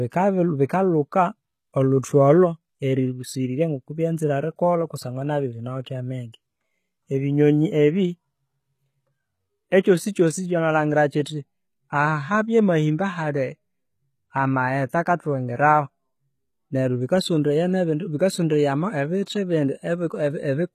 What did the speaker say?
bikalhuka olhutwa olwo erilusirirya ngoko byanzire erikolha kusnga nabyo binawithe amenge. Ebinyonyi ebi, ekyosikyosi kyamalhangira kithi ahabyamahimba hali amaghetse akatowangiraho neryo bikasondaya nebindi bikasondaya ama ebithi bindi ebi- ebi-